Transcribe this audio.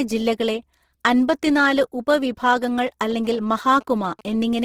ജില്ലകളെ അന്പത്തിനാല് ഉപവിഭാഗങ്ങൾ അല്ലെങ്കിൽ മഹാകുമ എന്നിങ്ങനെ